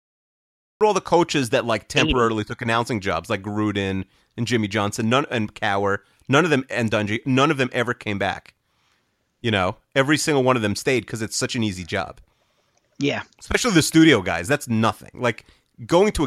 week. at all the coaches that like temporarily 80. took announcing jobs like Gruden and Jimmy Johnson, none and Cowher, none of them and Dungy, none of them ever came back. You know, every single one of them stayed cuz it's such an easy job. Yeah. Especially the studio guys. That's nothing. Like going to a